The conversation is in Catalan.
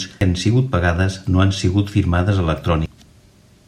que han sigut pagades no han sigut firmades electrònicament.